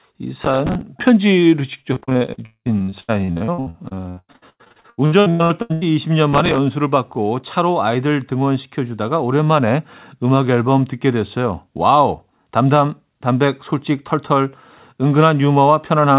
이 사연은 편지를 직접 보내주신 사연이네요. 예. 운전면허 딴 지 20년 만에 연수를 받고 차로 아이들 등원시켜 주다가 오랜만에 음악 앨범 듣게 됐어요. 와우. 담담, 담백, 솔직, 털털, 은근한 유머와 편안함.